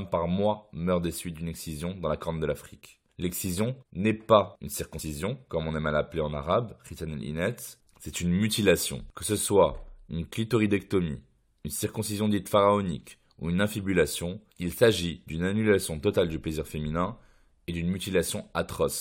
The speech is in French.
par mois meurent des suites d'une excision dans la corne de l'Afrique. L'excision n'est pas une circoncision, comme on aime à l'appeler en arabe, ritan el c'est une mutilation. Que ce soit une clitoridectomie, une circoncision dite pharaonique ou une infibulation, il s'agit d'une annulation totale du plaisir féminin d'une mutilation atroce.